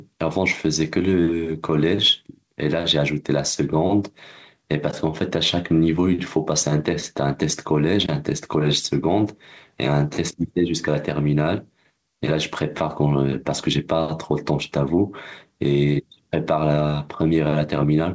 Avant, je faisais que le collège et là j'ai ajouté la seconde. Et parce qu'en fait, à chaque niveau, il faut passer un test. T'as un test collège, un test collège seconde et un test lycée jusqu'à la terminale. Et là, je prépare quand, euh, parce que j'ai pas trop le temps, je t'avoue. Et je prépare la première et la terminale